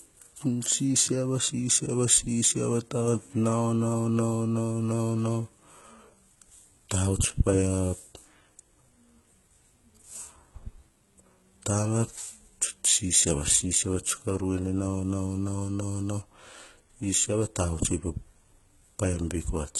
sisiava, sisiava, sisiava tan nau, nau, nau, tavuts paia tounats, sisiava, sisiava tsuk a ruwene nau, nau, nau, sisiava tavuts ae pa vats topuana,